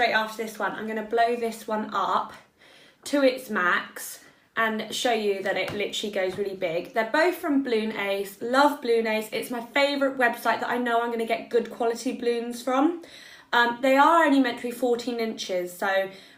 after this one, I'm gonna blow this one up to its max and show you that it literally goes really big. They're both from Balloon Ace, love Balloon Ace. It's my favorite website that I know I'm gonna get good quality balloons from. Um, they are only meant to be 14 inches, so